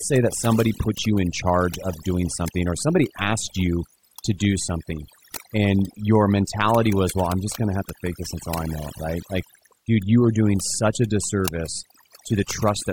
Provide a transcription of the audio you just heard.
say that somebody put you in charge of doing something or somebody asked you to do something and your mentality was, well, I'm just going to have to fake this until I know it, right? Like, dude, you are doing such a disservice to the trust that